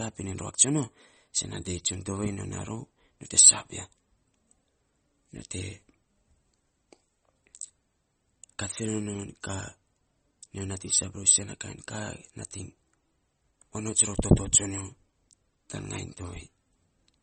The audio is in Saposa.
ka pinin ruak tsonyo, sen a dei tsun tovei, nyo naa rou, nyo te sab ya. Nyo te kat faarei non ka nyo nating sab rou sena kainy ka nating onots rou toto rou tsonyo tan nainy tovei